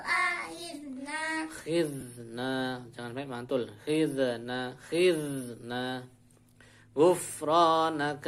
tu'akhidna. Khidna. Jangan sampai mantul. Khidna. Khidna. Gufranaka.